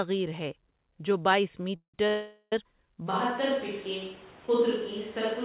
تغیر ہے جو باٮٔیس میٹر بہتتر فٹ کے قطر کی سرکلر پچ پر